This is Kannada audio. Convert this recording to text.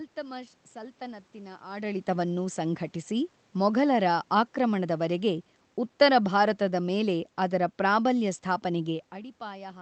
ಅಲ್ತಮಷ್ ಸಲ್ತನತ್ತಿನ ಆಡಳಿತವನ್ನು ಸಂಘಟಿಸಿ, ಮೊಘಲರ ಆಕ್ರಮಣದವರೆಗೆ ಉತ್ತರ ಭಾರತದ ಮೇಲೆ ಅದರ ಪ್ರಾಬಲ್ಯ ಸ್ಥಾಪನೆಗೆ ಅಡಿಪಾಯ